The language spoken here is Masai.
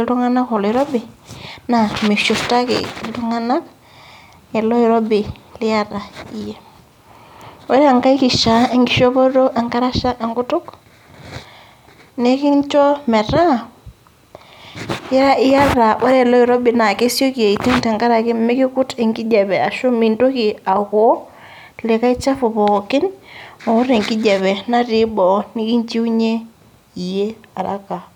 iltung'ana oloirobi naa mishurtaki ele oirobi liata iyie ore enkae kishaa enkoshopoto enkarashe ee nkutukuk nikinjoo metaa ore ele oirobi naa kesioki ayishunyu amu mikikut enkijiape ashu mintoki aokoo likae chafua pookin otaa enkijiape natii boo nikinjuinye iyie haraka oloirobi